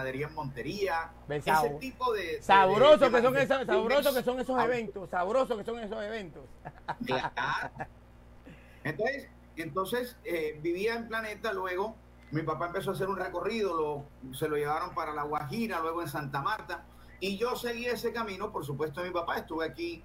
ganadería en Montería, ese tipo de, sabroso que son esos, sabroso que son esos eventos, sabroso que son esos eventos. Entonces, entonces eh, vivía en Planeta, luego mi papá empezó a hacer un recorrido, lo, se lo llevaron para La Guajira, luego en Santa Marta, y yo seguí ese camino, por supuesto, mi papá, estuve aquí